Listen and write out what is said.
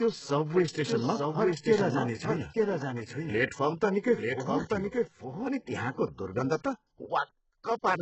त्यो सबवे स्टेसनमा फर्केर जाने छुइनँ। प्लेटफर्म त निकै फोहोर थियो अनि त्यहाँको दुर्गन्ध त वाक्क पार्ने